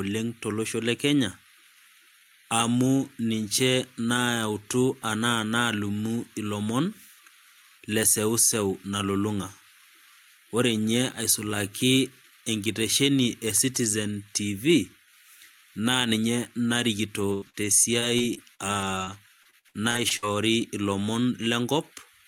oleng' tolosho le Kenya, amu ninche naalimu anaa ninchee naalimu ilomon, le eseuseu nalulung'a. Ore ninye aisulaki enkitesheni e Citizen Tv, naa ninye narikito te esiai naishoori ilomon lenkop,